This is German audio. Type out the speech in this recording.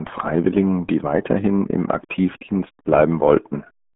und Freiwilligen, die weiterhin im Aktivdienst bleiben wollten.